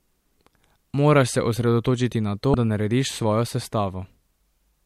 Moraš se osredotočiti na to, da narediš svojo sestavo.